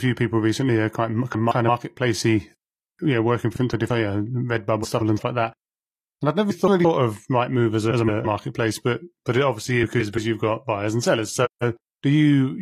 few people recently, uh, kind kind of marketplacey, you know, working for different, uh, Redbubble and stuff like that. And I've never really thought of Rightmove as a as a marketplace, but but it obviously is because you've got buyers and sellers. So, do you